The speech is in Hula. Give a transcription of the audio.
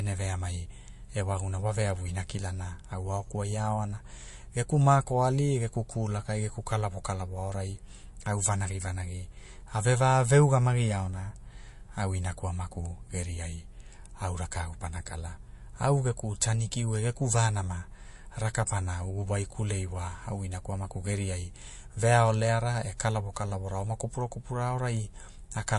pene veamai ewagumuna wa veavuina kilana au aoku ai a aoana, geku mako ali e geku kalawo kalawo aorai, au vanagi vanagi, a ve va ugamagi aona, au inaku amaku geria, au rakau pana kala, au geku tanikiu e geku vanama, raka pana ugu wa waikule iwa au inaku amaku geriai veaoleara e kalawo kalawora oma kopura kopura aorai a